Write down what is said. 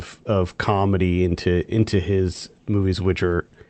of of comedy into into his movies, which are